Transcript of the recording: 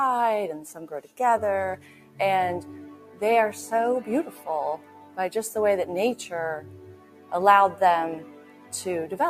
side, and some grow together, and they are so beautiful by just the way that nature allowed them to